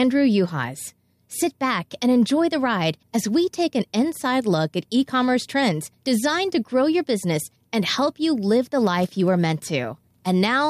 Andrew Yuhas. Sit back and enjoy the ride as we take an inside look at e-commerce trends designed to grow your business and help you live the life you are meant to. And now,